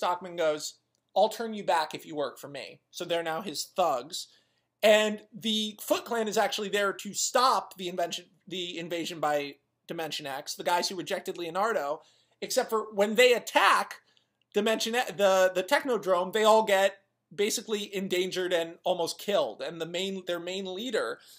Stockman goes, I'll turn you back if you work for me. So they're now his thugs. And the Foot Clan is actually there to stop the invention, the invasion by Dimension X, the guys who rejected Leonardo, except for when they attack Dimension the the Technodrome, they all get basically endangered and almost killed. And the main their main leader,